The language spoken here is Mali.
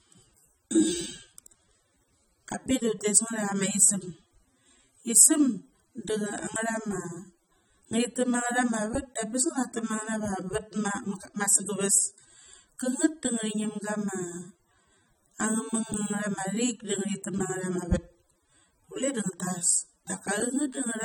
a bik da uttes nget ia ama isem. Isem da cha a ngatha ma ngathi them ma nge tha ma vet, da nga bes nga na tem ma nga na ma vet ma maka ma sagaves. Changet da nga thingim ghama angemeng a ngetha ma thik, da nga thi tema angatha ma vet. Kule de nga tas. Dacha changet da nga